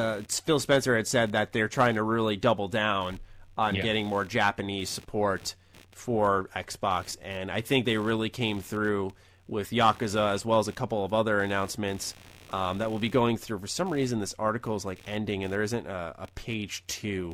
the Phil Spencer had said that they're trying to really double down on yeah. getting more Japanese support for Xbox, and I think they really came through with Yakuza as well as a couple of other announcements um, that we'll be going through. For some reason, this article is like ending, and there isn't a, a page two,